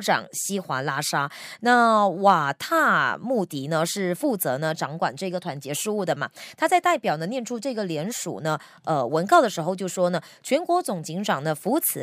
长西华拉沙。那瓦塔穆迪呢是负责呢掌管这个团结事务的嘛？他在代表呢念出这个联署呢呃文告的时候就说呢，全国总警长呢福茨